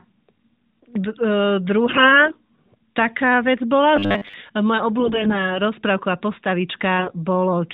d- druhá taká vec bola, že moja obľúbená rozprávková postavička bolo